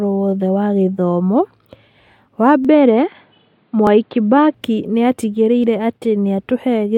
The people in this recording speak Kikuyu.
wagĩthomo. Wambere, Mwai Kibaki nĩ atigĩrĩire atĩ nĩ atũhe